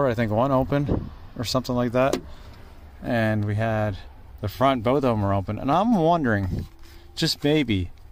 I think one open or something like that. And we had the front, both of them are open. And I'm wondering, just maybe,